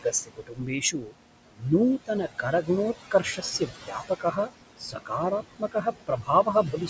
कुटुम्बेषु नूतनकरगुणोत्कर्षस्य व्यापकः सकारात्मकः प्रभावः